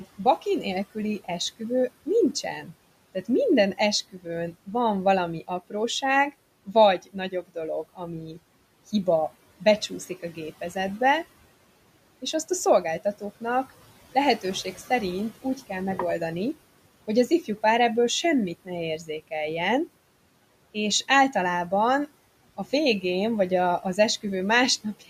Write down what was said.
baki nélküli esküvő nincsen. Tehát minden esküvőn van valami apróság, vagy nagyobb dolog, ami hiba becsúszik a gépezetbe, és azt a szolgáltatóknak lehetőség szerint úgy kell megoldani, hogy az ifjú pár ebből semmit ne érzékeljen, és általában a végén, vagy a, az esküvő másnapján